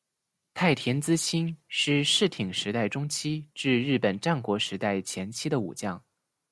太田资清是室町时代中期至日本战国时代前期的武将。